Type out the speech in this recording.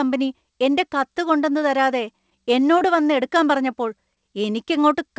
company എൻ്റെ കത്ത് കൊണ്ടന്ന് തരാതെ എന്നോട് വന്ന് എടുക്കാൻ പറഞ്ഞപ്പോൾ എനിക്കങ്ങോട്ട്